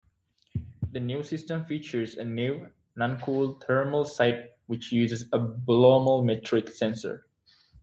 The new system features a new, non-cooled thermal sight which uses a bolometric sensor.